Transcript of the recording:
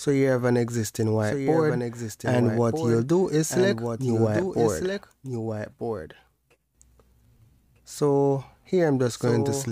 So you have an existing whiteboard and what you'll do is select new whiteboard so